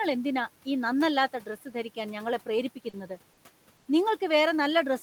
എന്തിനാ ഈ നന്നല്ലാത്ത ഡ്രസ്സ് ധരിക്കാൻ ഞങ്ങളെ പ്രേരിപ്പിക്കുന്നത്? നിങ്ങൾക്ക് വേറെ നല്ല ഡ്രസ്സ്